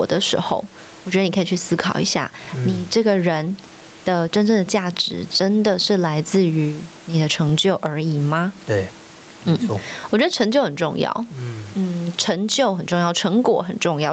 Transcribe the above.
的时候，我觉得你可以去思考一下，你这个人的真正的价值真的是来自于。你的成就而已吗？对，嗯，我觉得成就很重要，嗯嗯，成就很重要，成果很重要，